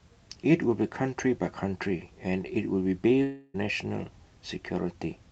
IT will be country by country and IT will be based national security